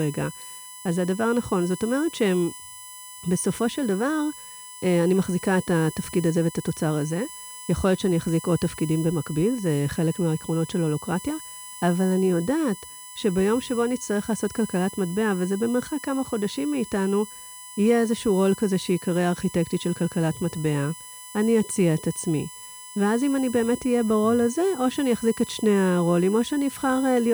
כרגע. אז הדבר נכון. זאת אומרת שהם, בסופו של דבר, אה, אני מחזיקה את התפקיד הזה ואת התוצר הזה. יכול להיות שאני אחזיק עוד תפקידים במקביל, זה חלק מהעקרונות של הולוקרטיה, אבל אני יודעת שביום שבו נצטרך לעשות כלכלת מטבע, וזה במרחק כמה חודשים מאיתנו, יהיה איזשהו רול כזה שיקרא ארכיטקטית של כלכלת מטבע, אני אציע את עצמי. ואז אם אני באמת אהיה ברול הזה, או שאני אחזיק את שני הרולים, או שאני אבחר אה, להיות